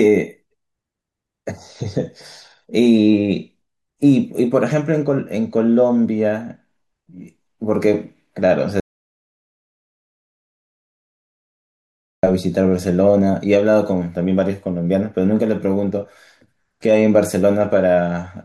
sí. Y, y, y, por ejemplo, en, Col- en Colombia, y- porque, claro, o sea, visitar Barcelona, y he hablado con también varios colombianos, pero nunca le pregunto qué hay en Barcelona para,